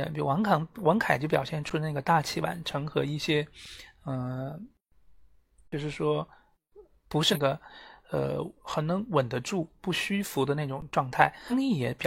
人，比如王凯，王凯就表现出那个大器晚成和一些，嗯，就是说不是个，呃，很能稳得住、不虚浮的那种状态。张译也表